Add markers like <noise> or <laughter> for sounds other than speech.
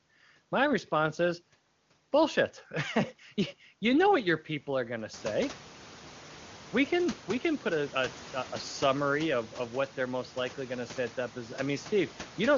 My response is bullshit. <laughs> you know what your people are going to say. We can we can put a, a, a summary of, of what they're most likely going to say at that position. I mean, Steve, you don't